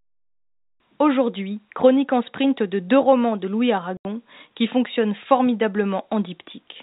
Aujourd'hui, chronique en sprint de deux romans de Louis Aragon qui fonctionnent formidablement en diptyque.